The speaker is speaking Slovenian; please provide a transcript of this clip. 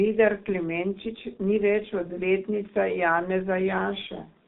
Zidar Klemenčič ni več odvetnica Janeza Janše.